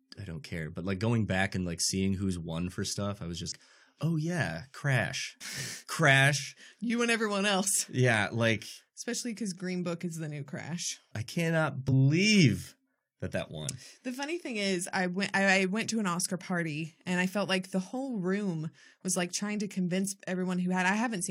I don't care. But like going back and like seeing who's won for stuff, I was just like, oh yeah, Crash, Crash, you and everyone else. Yeah, like especially because Green Book is the new Crash. I cannot believe that that won. The funny thing is, I went I, I went to an Oscar party, and I felt like the whole room was like trying to convince everyone who had I haven't seen